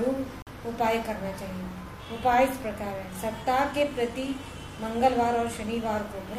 जरूर उपाय करना चाहिए उपाय इस प्रकार है सप्ताह के प्रति मंगलवार और शनिवार को